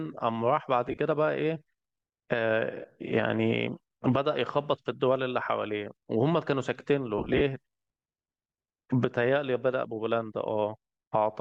قام راح بعد كده بقى ايه آه يعني بدأ يخبط في الدول اللي حواليه وهم كانوا ساكتين له ليه؟ بتهيألي بدأ ببولندا اه